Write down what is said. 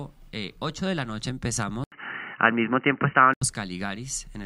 eh, de la noche empezamos. Al mismo tiempo estaban los Caligaris en